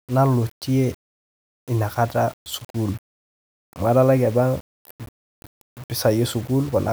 nalotie inakata sukuul, amu etalaki apaa inakata mpisai osukuul kuna